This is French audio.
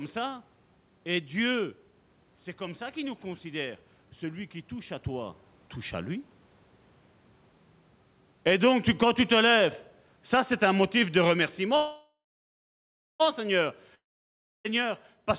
ça. Et Dieu, c'est comme ça qu'il nous considère. Celui qui touche à toi, touche à lui. Et donc, tu, quand tu te lèves, ça c'est un motif de remerciement, Seigneur. Seigneur, parce que je suis